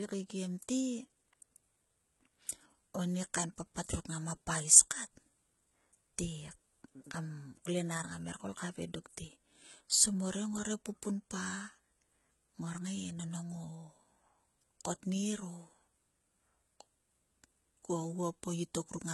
keikiem te oni kain papat ruk ngama pagis katt klenar ngam kat koul khavang dokte. kuma sirei keikiem ko ko tet kar ko nan mima mrot. mimla kiengai mang ngor mheva krong dlo ihou dorukkaen min te o a ihou a tgang o mima veng e ben kre sinta kmemik ogu he kum ngai serei mang e inou kre titou. Kuma sirei keikieminko minta vle vop mintla yor vop. va ngimtua btuturang ngar pum ngor les. Oni vnek o yayor nngia kun mnam nginaro reha ruk ngoma ngai kam lol o papat. E imou nam smia ngai kturang ngor he kum ngai gia sirei. Kuma sirei mang e inou kre titou ko mnam mina nho to kuo mang ngor. Mina moturang to kuo mang ngor kum ngai gia sirei mang ei. Va kuma sirei keikeim te oni kain papat ruk ngama pagis katit klenar ngam kat koul khavaing dokte. Somor he ngor ngai pupunpa! Ngor ngai nonhong o knir o, oguo po itok ruk